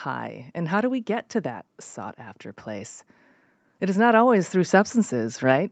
high, and how do we get to that sought after place? It is not always through substances, right?